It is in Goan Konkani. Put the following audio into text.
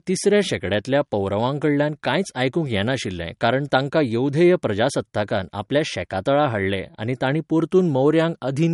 तिसऱ्या शेंकड्यांतल्या पौरवांकडल्यान कांयच आयकूंक येनाशिल्लें कारण तांकां यौधेय प्रजासत्ताकान आपल्या शेकातळा हाडले आनी तांणी परतून मौर्यांक अधीन